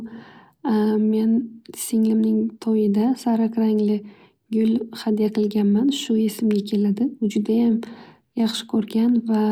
men singlimning to'yida sariq rangli gul hadya qilganman. Shu esimga keladi. U judayam yaxshi ko'rgan va